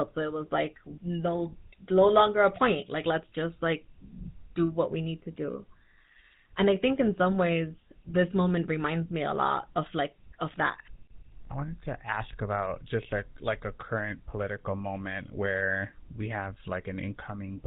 so it was like no no longer a point like let's just like do what we need to do and i think in some ways this moment reminds me a lot of like of that i wanted to ask about just like like a current political moment where we have like an incoming